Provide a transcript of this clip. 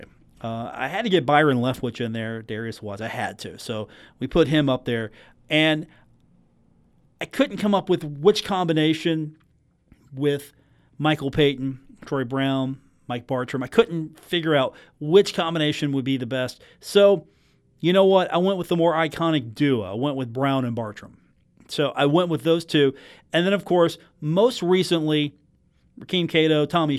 Uh, I had to get Byron Leftwich in there. Darius Watts. I had to. So we put him up there, and I couldn't come up with which combination with Michael Payton, Troy Brown, Mike Bartram. I couldn't figure out which combination would be the best. So, you know what? I went with the more iconic duo. I went with Brown and Bartram. So I went with those two. And then, of course, most recently, Rakeem Cato, Tommy